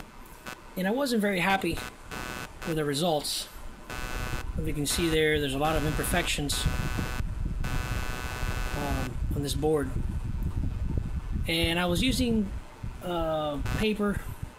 and I wasn't very happy with the results. As you can see there, there's a lot of imperfections um, on this board. And I was using uh, paper,